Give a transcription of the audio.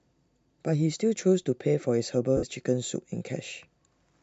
but he still chose to pay for his Herbal Chicken Soup in cash